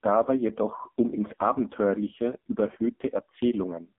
dabei jedoch um ins Abenteuerliche überhöhte Erzählungen.